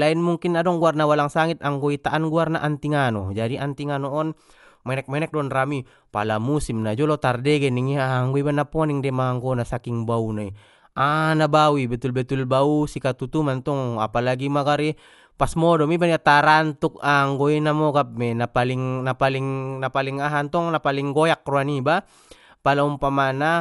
nalain mungkin adong goarna walang sangit anggo i itaan guarna antingano jadi antingano on menek menek don rami pala musim na jolo tardege ningia anggo iba na poning dei manganggo na saking bau na i ana bau i betul betul bau si katutu mantong apalagi ma gari pas modom iba nia tarantuk anggo i na mogap mei na paling- na paling-na paling aha ntong na paling goyak roa niba pala umpamana